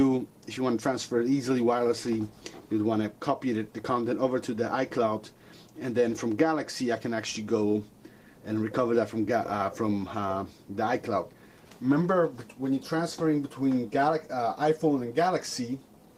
do if you want to transfer it easily wirelessly you'd want to copy the, the content over to the iCloud and then from Galaxy I can actually go and recover that from uh, from uh, the iCloud Remember, when you're transferring between Gal uh, iPhone and Galaxy,